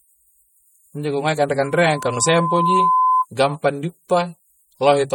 injo ku ngai kanre-kanreanga kah nu sempoji, gampang di guppa, lohe